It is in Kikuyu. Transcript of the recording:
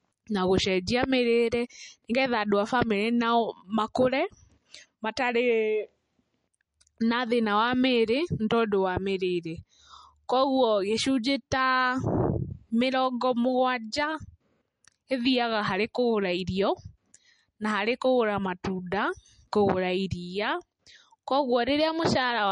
na gũcenjia mĩrĩre nĩgetha andũ a bamĩrĩ nao makũre matarĩ na thĩna wa mĩrĩ nĩtondũ wa mĩrĩre. Koguo gĩcunjĩ ta mĩrongo mũgwanja gĩthiaga harĩ kũgũra irio na harĩ kũgũra matunda, kũgũra iria, koguo rĩrĩa mũcara